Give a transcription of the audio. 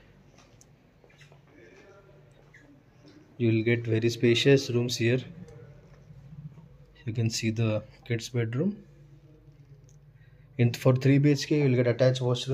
You will get very spacious rooms here you can see the kids bedroom in for 3 bhk you will get attached washroom